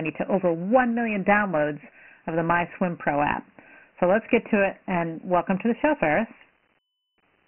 to over 1 million downloads of the My Swim Pro app. So let's get to it and welcome to the show, Fares.